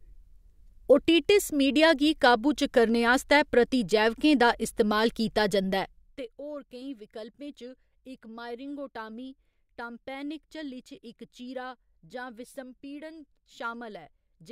otitis media गी काबू च करने आस्तै प्रतिजैविकें दा इस्तेमाल कीता जंदा ऐ, ते होर केईं विकल्पें च इक्क मायरिंगोटामी, टाम्पैनिक झल्ली च इक्क चीरा, जां विसंपीडन शामल ऐ